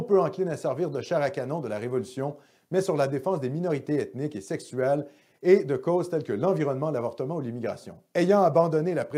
peu enclines à servir de chair à canon de la révolution, mais sur la défense des minorités ethniques et sexuelles et de causes telles que l'environnement, l'avortement ou l'immigration. Ayant abandonné la